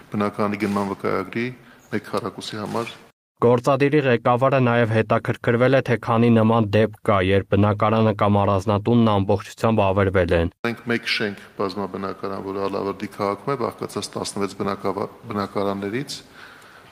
բնականի գնման վկայագրի 1 քառակուսի համար Գործադիրի ղեկավարը նաև հետաքրքրվել է, թե քանի նման դեպք կա, երբ բնակարանը կամ առանձնատունն ամբողջությամբ ավերվել են։ Մենք մեկ շենք բազմաբնակարան, որը Ալավերդի քաղաքում է, բաղկացած 16 բնակարաններից, բնակար